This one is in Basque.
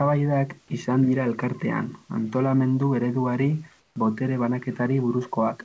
Eztabaidak izan dira Elkartean, antolamendu ereduari, botere banaketari buruzkoak.